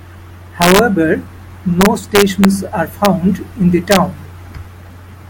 However, no stations are found in the town.